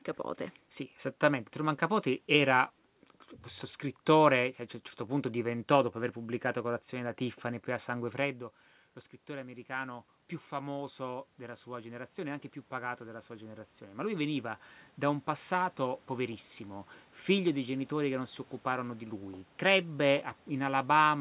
Capote. Sì, esattamente. Truman Capote era questo scrittore, che a un certo punto diventò, dopo aver pubblicato Colazione da Tiffany poi A Sangue Freddo, lo scrittore americano più famoso della sua generazione, anche più pagato della sua generazione. Ma lui veniva da un passato poverissimo, figlio di genitori che non si occuparono di lui. Crebbe in Alabama,